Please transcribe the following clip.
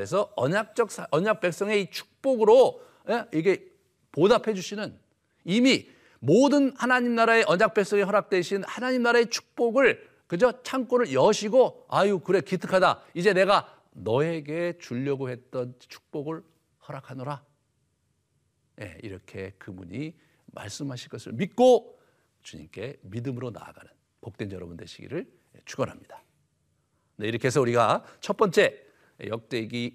말해서 언약적 언약 백성의 이 축복으로 예, 이게 보답해 주시는 이미 모든 하나님 나라의 언약 백성에 허락되신 하나님 나라의 축복을 그저 창고를 여시고 아유 그래 기특하다. 이제 내가 너에게 주려고 했던 축복을 허락하노라. 예, 이렇게 그분이 말씀하실 것을 믿고 주님께 믿음으로 나아가는 복된 여러분 되시기를 축원합니다. 네, 이렇게 해서 우리가 첫 번째 역대기